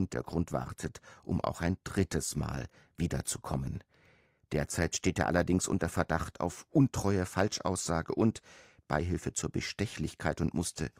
Hintergrund wartet, um auch ein drittes Mal wiederzukommen. Derzeit steht er allerdings unter Verdacht auf Untreue, Falschaussage und Beihilfe zur Bestechlichkeit und musste,